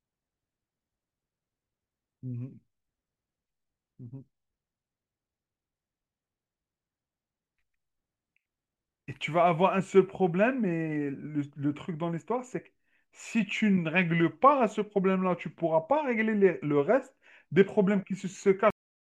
Mhm. Mhm. Et tu vas avoir un seul problème, et le, le truc dans l'histoire, c'est que si tu ne règles pas ce problème-là, tu pourras pas régler les- le reste des problèmes qui se, se cachent